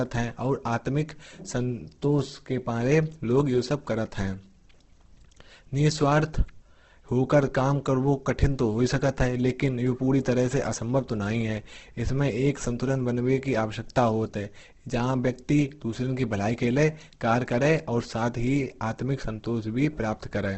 करत है। और आत्मिक संतोष के बारे लोग जो सब करते हैं। निस्वार्थ होकर काम कर व काटा धोबी सकता है लेकिन यह पूरी तरह से असंभव तो नहीं है। इसमें एक संतुलन बनाने की आवश्यकता हो तो जहां व्यक्ति दुसरों की भलाई के लिए कार्य करें। और साथ ही आत्मिक संतोष भी प्राप्त करें।